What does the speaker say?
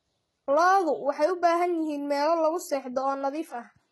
Lo'du waxay u baahan yihiin meelo lagu seexdo oo nadiif ah.